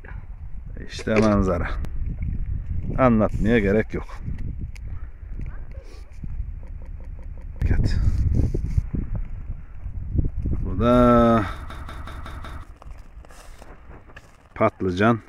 İşte manzara. Anlatmaya gerek yok. memleket. Bu da Patlıcan.